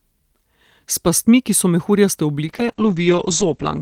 S pastmi, ki so mehurjaste oblike, lovijo zooplankton.